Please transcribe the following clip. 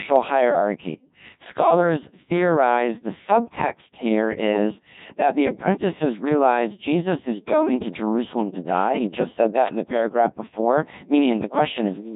hierarchy? Scholars theorize the subtext here is that the apprentices realize Jesus is going to Jerusalem to die. He just said that in the paragraph before, meaning the question is